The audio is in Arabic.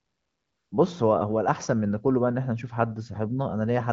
بص هو هو الاحسن من ده كله بقى ان احنا نشوف حد صاحبنا انا ليا حد